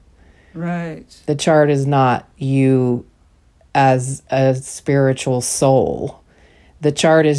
Right. The chart is not you as a spiritual soul. The chart is